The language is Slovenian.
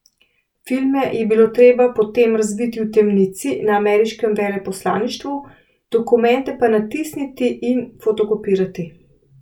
Filme je bilo treba potem razviti v temnici na ameriškem veleposlaništvu, dokumente pa natisniti in fotokopirati.